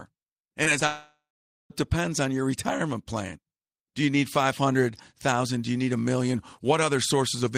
And as I it depends on your retirement plan. Do you need 500,000? Do you need a million? What other sources of